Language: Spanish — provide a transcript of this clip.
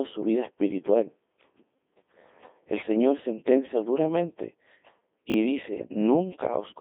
su vida espiritual. El Señor sentencia duramente y dice, nunca os